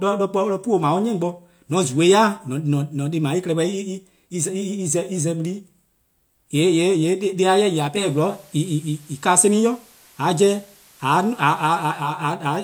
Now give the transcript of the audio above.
po'de :bhuhbuh' :dao' an 'ni bo, :mor on gbu-ih deh :an deh :dao' en-: klehkpeh eh za-ih :vlehehn' dih, :yee' deh 'jeh :a 'pehn-de 'zorn :en kan-a :kleen: 'i :a jeh, :mor